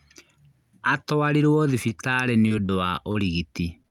Atwarirwo thibitarĩ nĩũndũ wa ũrigiti